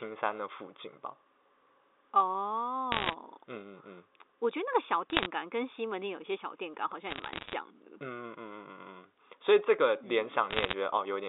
青山的附近吧。哦，嗯嗯嗯，我觉得那个小电杆跟西门町有一些小电杆好像也蛮像的。嗯嗯嗯嗯嗯嗯，所以这个联想你也觉得哦，有点